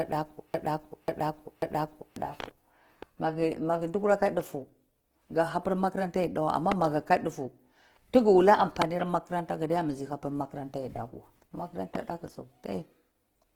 daku mage ndikura aka dufe gha hapir makaranta ai dawa ama ma gi de aka dufu tige wula ampanin makaratanta ga ha pir makaranta ai daku wai makaranta daku sosai